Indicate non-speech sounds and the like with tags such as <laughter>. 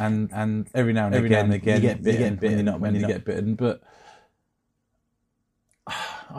and every now and again you get bitten when you're not meant to get bitten. But <sighs> I,